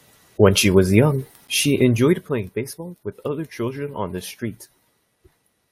When she was young, she enjoyed playing baseball with other children on the street.